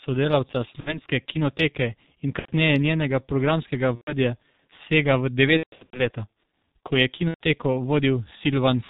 sodelavca Slovenske kinoteke in kasneje njenega programskega vodje sega v devetdeseta leta, ko je Kinoteko vodil Silvan